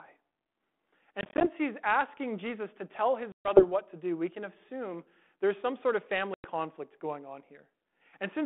And since he's asking Jesus to tell his what to do, we can assume there's some sort of family conflict going on here. And since